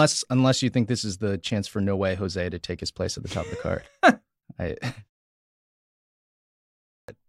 unless unless you think this is the chance for No Way Jose to take his place at the top of the card. I, it.